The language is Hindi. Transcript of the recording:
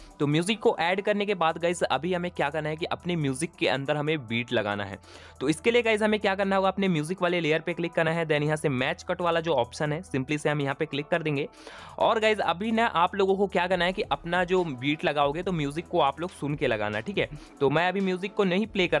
तो म्यूजिक को ऐड करने के बाद गाइज अभी हमें क्या करना है कि अपने म्यूजिक के अंदर हमें बीट लगाना है तो इसके लिए गाइज हमें क्या करना होगा अपने म्यूजिक वाले लेयर पर क्लिक करना है देन यहाँ से मैच कट वाला जो ऑप्शन है सिंपली से हम यहाँ पे क्लिक कर देंगे और गाइज अभी ना आप लोगों को क्या करना है कि अपना जो बीट लगाओगे तो म्यूज़िक को आप लोग सुन के लगाना ठीक है तो मैं अभी म्यूज़िक को नहीं प्ले कर